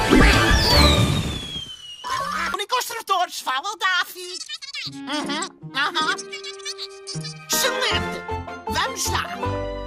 Luni Construtores, fala Daffy! Uhum, uhum. Excelente! Vamos lá!